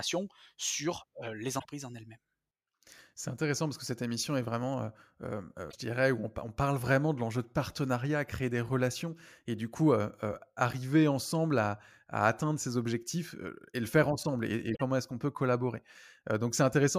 sur euh, les entreprises en elles-mêmes. C'est intéressant parce que cette émission est vraiment, euh, euh, euh, dirais, où on, parle vraiment de l'enjeu de partenariat, créer des relations et du coup arriver ensemble à, à, atteindre ces objectifs et le faire ensemble et, comment est-ce qu'on peut collaborer. donc c'est intéressant